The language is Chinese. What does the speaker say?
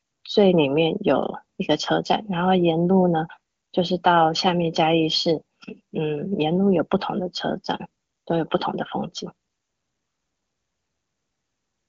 最里面有一个车站，然后沿路呢就是到下面嘉义市，嗯，沿路有不同的车站，都有不同的风景。